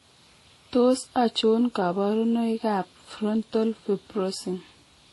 Tos achon kabarunaik ab frontal fibrosing ?